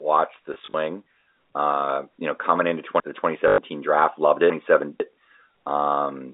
watched the swing, uh, you know, coming into 27 the 2017 draft loved it. Um,